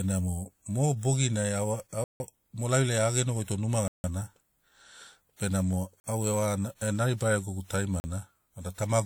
benamo mo boginai a au mo lavilavi a genogoito numa gana benamo au avaga e nari barego guto tarimana vada tamagu